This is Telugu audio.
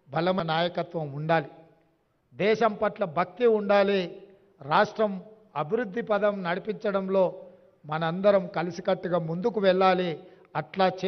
బలమైన నాయకత్వం ఉండాలి దేశం పట్ల భక్తి ఉండాలి రాష్ట్రం అభివృద్ధి పదం నడిపించడంలో మనందరం కలిసికట్టుగా ముందుకు వెళ్ళాలి అట్లా